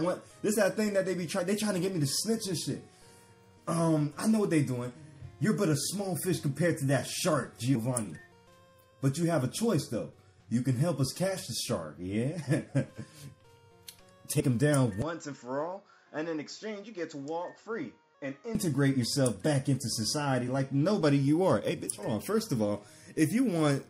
one. This that thing that they be trying. They trying to get me to snitch and shit. Um, I know what they doing. You're but a small fish compared to that shark, Giovanni. But you have a choice though. You can help us catch the shark, yeah? Take him down once and for all, and in exchange you get to walk free and integrate yourself back into society like nobody you are. Hey bitch, hold on. First of all, if you want